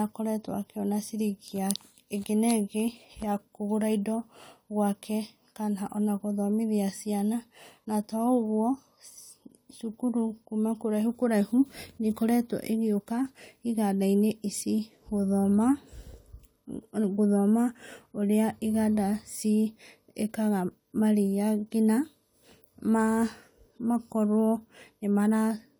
akoretwo akĩona ciringi ĩngĩ na ĩngĩ ya kũgũra indo gwake kana ona gũthomithia ciana. Na toũguo, cukuru kuma kũraihu kũraihu nĩikoretwo igĩũka iganda-inĩ ici gũthoma ũrĩa iganda ciĩkaga maria nginya makorwo nĩ